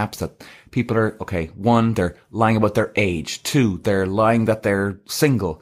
apps that people are okay. One, they're lying about their age. Two, they're lying that they're single